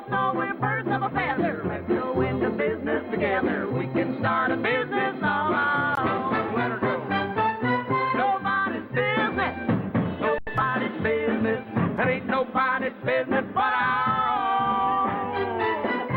know we're birds of a feather. Let's go into business together. We can start a business all our Nobody's business. Nobody's business. It ain't nobody's business but our